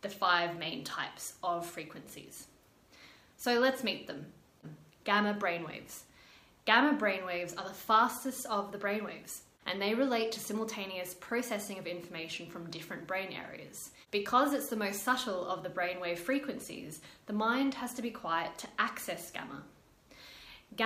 the five main types of frequencies. So let's meet them. Gamma brainwaves. Gamma brainwaves are the fastest of the brainwaves, and they relate to simultaneous processing of information from different brain areas. Because it's the most subtle of the brainwave frequencies, the mind has to be quiet to access gamma.